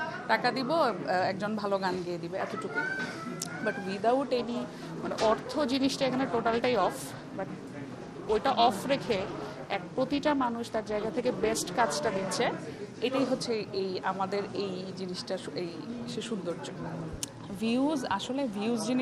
টাকা দিব একজন ভালো গান গেয়ে দিবে এতটুকু বাট উইদাউট এনি মানে অর্থ জিনিসটা এখানে টোটালটাই অফ বাট ওইটা অফ রেখে এক প্রতিটা মানুষ তার জায়গা থেকে বেস্ট কাজটা দিচ্ছে এটাই হচ্ছে এই আমাদের এই জিনিসটা এই সে সৌন্দর্য ভিউজ আসলে ভিউজ